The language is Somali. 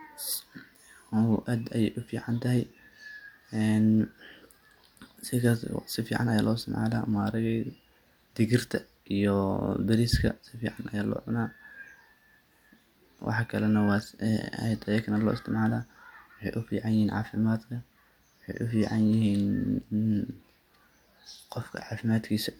amabo ad ayay uficantahy si fican aya lo istacmala digirta iyo bariska sifican aya lucunah, waxa kale ad aya lo istacala waxay uficanyihin cafimadka, waxay uficanyihin qofka cafimadkisa